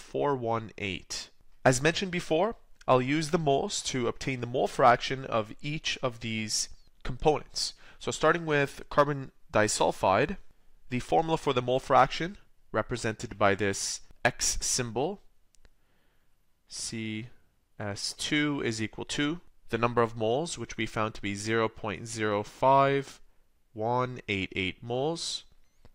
0.0418. As mentioned before, I'll use the moles to obtain the mole fraction of each of these components. So starting with carbon disulfide, the formula for the mole fraction, represented by this X symbol, CS2 is equal to the number of moles, which we found to be 0.05188 moles,